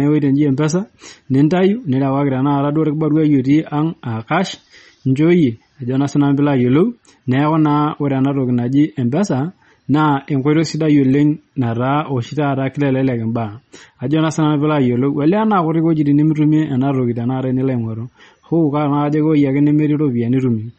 naji mpesa nintayu nirewaki orkibaruai otii ang aa cash enjooyie neeku ore ena toki najii mpesa naa enkoitoi sidai oleng nataa oshi taata kitelelek mbaa Ajo sinanu naa kutik ewuejitin nimitumie ena toki tenilo aing'oru amu ewueji eke nemetii eropiani mitumie